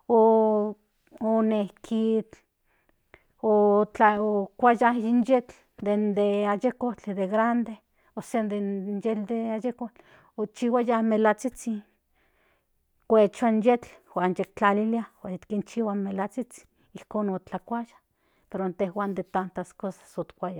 otkuaya in yetl den de ayekotl den grande ósea in yetl de ayekotl okchihuaya melazhizhin kuechua in yetl huan tektlalilia okuel kinchihua in melazhizhin ijkon otlakuaya pero intejuan de tantas cosas okuaya